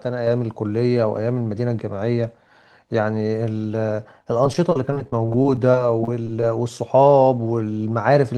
تاني ايام الكليه وايام المدينه الجامعيه يعني ال- الانشطه اللي كانت موجوده وال- والصحاب والمعارف اللي